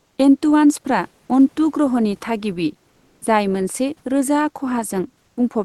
एन्टुआन्सफ्रा अन्टू ग्रहनि थागिबि, जाय मोनसे रोजा, खहाजों बुंफबनाय